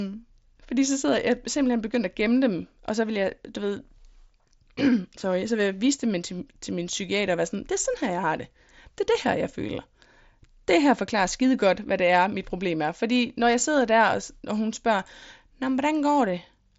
fordi så sidder jeg simpelthen begyndt at gemme dem, og så vil jeg, du ved, sorry, så vil jeg vise dem til, til min psykiater og være sådan, det er sådan her, jeg har det. Det er det her, jeg føler. Det her forklarer skide godt, hvad det er, mit problem er. Fordi når jeg sidder der, og, og hun spørger, men hvordan går det? Og